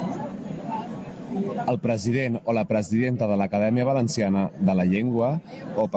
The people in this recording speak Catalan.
El president o la presidenta de l'Acadèmia Valenciana de la Llengua o